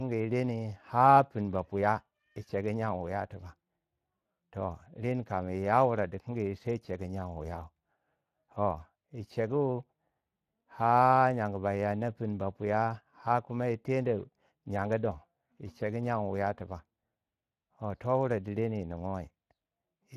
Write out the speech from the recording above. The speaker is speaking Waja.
reni har puni ba puya chegu nyen wiya tiba. Toh reni kam yi ya wuri dikingi sai chegu nyen wiyau on yi chegu har yangu ba yanna. puni ba puya ha kuma yi tendu nyangu don. yi chegu nyen wuyau tiba on. toh wuri di reni yi nnunguwai